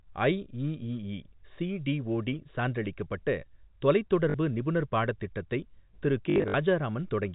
IEEE C DOT சான்றளிக்கப்பட்ட தொலைத்தொடர்பு நிபுணர் பாடத்திட்டத்தை திரு கே ராஜாராமன்